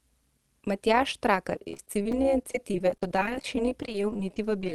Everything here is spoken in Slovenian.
Matjaž Štarkel iz Civilne iniciative do danes še ni prejel niti vabila.